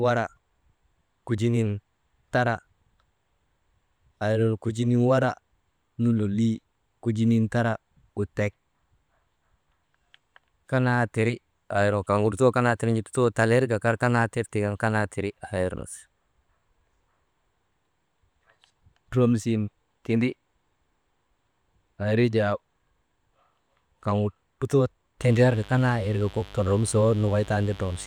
Wara kujinin tara, aa irnu kujinin wara nu lolii kujinin tara nu tek, kanaa tiri aa irgu kaŋgu lutoo kanaa tirnu lotoo talirka kanaa tirnu an kanaa tir tiŋ an kanaa tiri aa irnu ti, ndromsin tindi aa irin jaa kaŋgu lutoo tindriyarka kanaa irka kok tondromsoo nokoy tan ti ndromsin